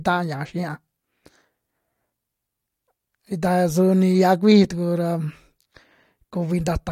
tikitaa ña'a xia, a ta suu ni yia'a kuiji tuku ra kuvi ntata